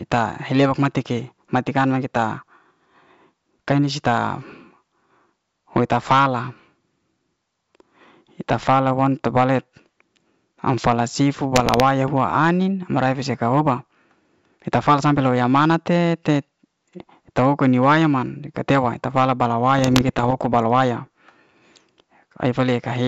ele halewa mati ke, matikan kains'ta hoe ta'fala, ye ta'fala wan ta'bale am fala sifu bala waya huan ai'nin ya'rafas su ka ai'nin mare'seka hoba eta'fal sampe loya'manat te to oko ni'waya'man ka tewa'in ta fala bala waya'in eta hoko bala waya. efe'le ka